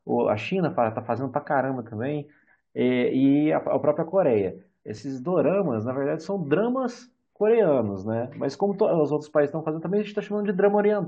o- a China está fazendo pra caramba também, eh, e a, a própria Coreia. Esses doramas, na verdade, são dramas coreanos, né? Mas como to- os outros países estão fazendo, também a gente está chamando de drama